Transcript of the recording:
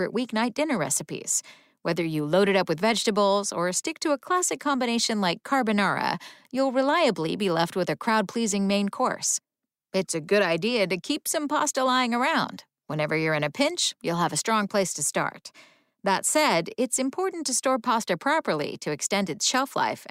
weeknight dinner recipes. Whether you load it up with vegetables or stick to a classic combination like carbonara, you'll reliably be left with a crowd pleasing main course. It's a good idea to keep some pasta lying around. Whenever you're in a pinch, you'll have a strong place to start. That said, it's important to store pasta properly to extend its shelf life